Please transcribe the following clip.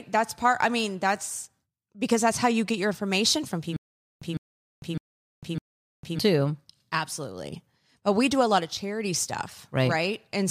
That's part, I mean, that's because that's how you get your information from people. too. Absolutely but we do a lot of charity stuff, right? Right. And